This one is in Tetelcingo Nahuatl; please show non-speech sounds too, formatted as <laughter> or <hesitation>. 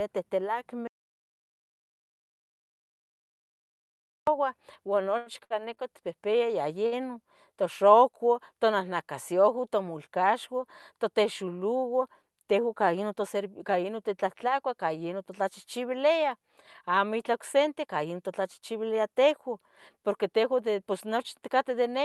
tehtelacmeh uo nochi ticpihpeyah cayenon, toxocuan, tonahnacasyohqueh, tomolcaxuan, totexulouan <hesitation> cayenoh titlahtlacuah, cayenon titlahchihcheueliyah amitlah ocsente cayenon totlachihcheueleyah teco porque tehuan pos nochi ticateh de